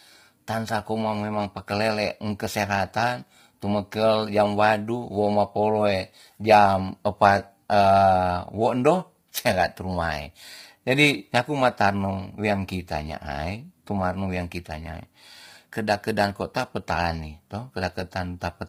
tansa koman memang pakalele ung kesehatan tumekel yang wadu wo mapolo e jam epat e wondo cerat rumae jadi nyaku ma tanum wiang kita nyaai kemaren wiang kita yaai kedan kedang kota petani to keda ketan ta